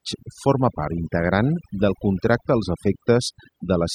forma part integrant del contracte als efectes de la